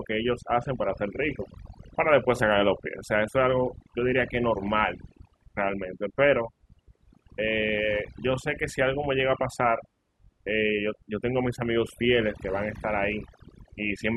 que ellos hacen para ser ricos, para después sacar de los pies. O sea, eso es algo, yo diría que normal, realmente, pero... Eh, yo sé que si algo me llega a pasar, eh, yo, yo tengo mis amigos fieles que van a estar ahí y siempre